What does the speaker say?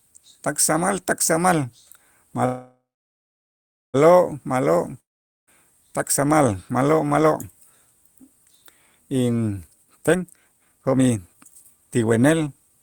tak samal, tak samal ma'lo', ma'lo' tak samal ma'lo' ma'lo', inten jo'mij ti wenel.